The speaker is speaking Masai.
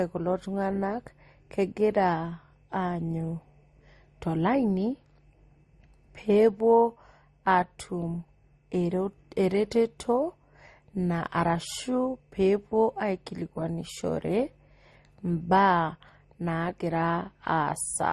kulo tunganak negira anyu tolainipee epuo atum ereteto ashu pe epuo aikilikwanishore mbaa nagira aasa